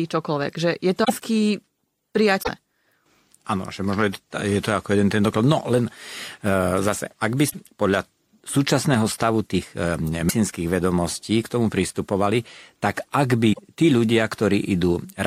čokoľvek. Že je to spoločensky priateľné. Áno, že možno je to ako jeden ten doklad. No len e, zase, ak by podľa súčasného stavu tých medicínskych vedomostí k tomu pristupovali, tak ak by tí ľudia, ktorí idú